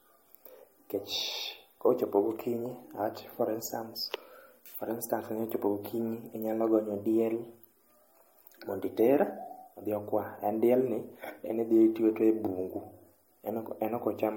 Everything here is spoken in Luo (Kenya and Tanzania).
Nikech kochopo gokinyi awach for instance, for instance ni kochopo gokinyi inyalo gonyo diel monditer odhi okwa. En dielni en idhi itweye atweya e bungu, en ok en okocham